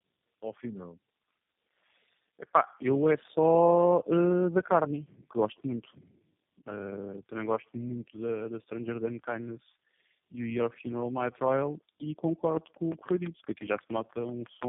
ao funeral. Epá, eu é só uh, da carne, que gosto muito. Uh, também gosto muito da, da, Stranger Than Kindness e o Your Funeral My Trial e concordo com o que foi dito, que aqui já se nota um som